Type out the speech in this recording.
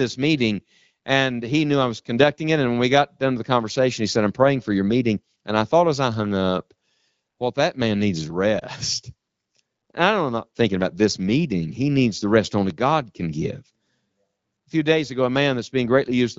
this meeting, and he knew I was conducting it. And when we got done with the conversation, he said, I'm praying for your meeting. And I thought as I hung up, well, that man needs rest. And I'm not thinking about this meeting. He needs the rest only God can give. A few days ago, a man that's being greatly used to